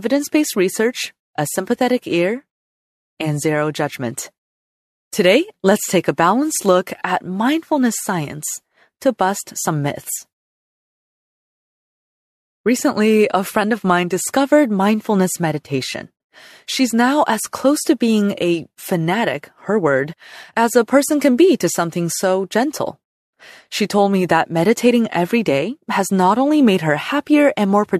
evidence based research, a sympathetic ear, and zero judgment. Today, let's take a balanced look at mindfulness science to bust some myths. Recently, a friend of mine discovered mindfulness meditation. She's now as close to being a fanatic, her word, as a person can be to something so gentle. She told me that meditating every day has not only made her happier and more